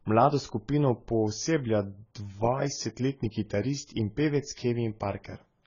Mlado skupino pooseblja dvajsetletni kitarist in pevec Kevin Parker.